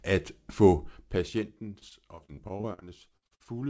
at få patientens og den pårørendes fulde